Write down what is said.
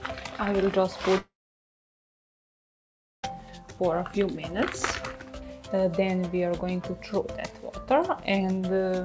i will just put for a few minutes then we are going to throw that water and uh,